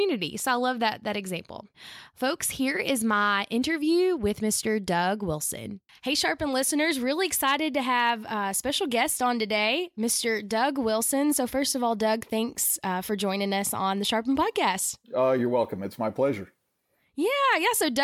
community. So I love that, that example. Folks, here is my interview with Mr. Doug Wilson. Hey, Sharpen listeners, really excited to have a special guest on today, Mr. Doug Wilson. So, first of all, Doug, thanks uh, for joining us on the Sharpen podcast. Oh, uh, you're welcome. It's my pleasure. Yeah, yeah. So Doug